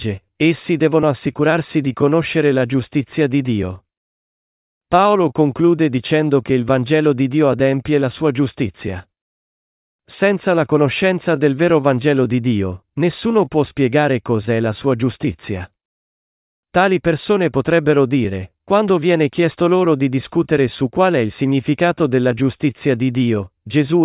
essi devono assicurarsi di conoscere la giustizia di Dio. Paolo conclude dicendo che il Vangelo di Dio adempie la sua giustizia. Senza la conoscenza del vero Vangelo di Dio, nessuno può spiegare cos'è la sua giustizia. Tali persone potrebbero dire, quando viene chiesto loro di discutere su qual è il significato della giustizia di Dio, Gesù